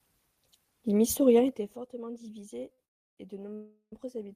Les Missouriens étaient fortement divisés et de nombreux habitants